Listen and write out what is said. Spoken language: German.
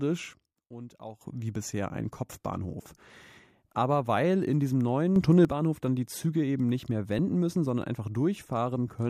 und auch wie bisher ein Kopfbahnhof. Aber weil in diesem neuen Tunnelbahnhof dann die Züge eben nicht mehr wenden müssen, sondern einfach durchfahren